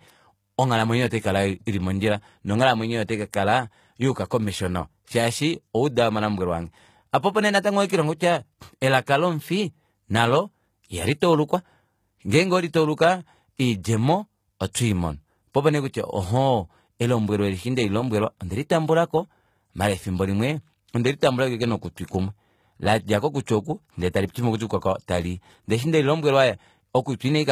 onghalamwenyo yoye otaikakala ili mondjila nonghalamwenyo otaikakala yayuka komesho nawa shaashi owauda omalombwelo ange poo opo nee natango wekiilonga kutya elaka lomufi nalo ihali taulukwa ngenge oweli tauluka oidjemo oto imono poo opo nee kutya ohoo elombwelo eli eshi ndeli lombwelwa ondeli tambulako maala efimbo limwe ondelitamubalako ashike nokutwi kumwe ladja kokutwi oku ndee talii kokutwi kukwao ndee eshi ndelilombwelwa ee okutwi ina